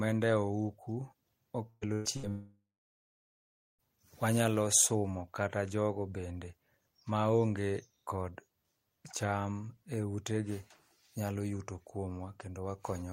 omenda e ohuku, okelo chiemo wanyalo sumo kata jogo bende maonge kod cham e utegi nyalo yuto kuomwa kendo wakonyogi,